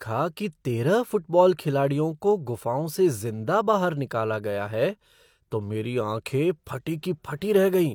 कि तेरह फ़ुटबॉल खिलाड़ियों को गुफाओं से ज़िंदा बाहर निकाला गया है तो मेरी आँखें फटी की फटी रह गईं।